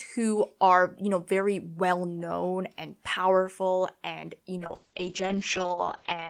who are, you know, very well known and powerful and, you know, agential and